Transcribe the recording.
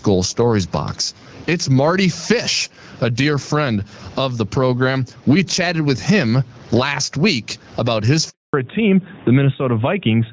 Skol Stories box. It's Mardy Fish, a dear friend of the program. We chatted with him last week about his favorite team, the Minnesota Vikings,